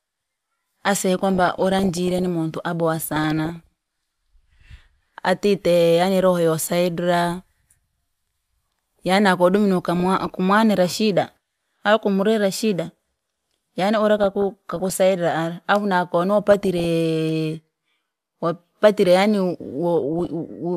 Aseye kwamba uri jira ni muntu aboha sana, atite yani roho yosaidira, yani nakowadomire nokamwa kumwaira shida, au kumririra shida, yani ura akaku kakusidira ari au na kono wapatire! Koupatire yaani wo- wowo